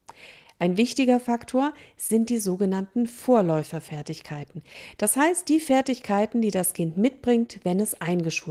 Ein wichtiger Faktor sind die sogenannten Vorläuferfertigkeiten, das heißt die Fertigkeiten, die das Kind mitbringt, wenn es eingeschult